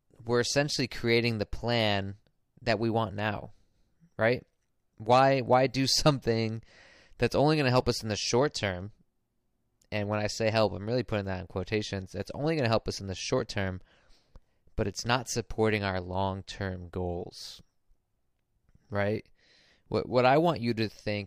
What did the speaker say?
we're essentially creating the plan that we want now, right? Why why do something that's only going to help us in the short term? And when I say help, I'm really putting that in quotations. It's only going to help us in the short term, but it's not supporting our long-term goals. Right? What what I want you to think